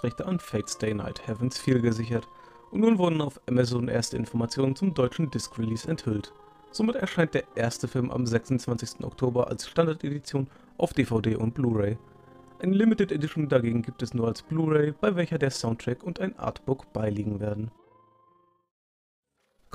an Fate's Day Night Heaven's Feel gesichert und nun wurden auf Amazon erste Informationen zum deutschen Disc-Release enthüllt. Somit erscheint der erste Film am 26. Oktober als Standardedition auf DVD und Blu-ray. Eine Limited Edition dagegen gibt es nur als Blu-ray, bei welcher der Soundtrack und ein Artbook beiliegen werden.